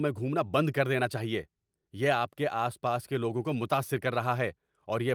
میں گھومنا بند کر دینا چاہیے۔ یہ آپ کے آس پاس کے لوگوں کو متاثر کر رہا ہے اور یہ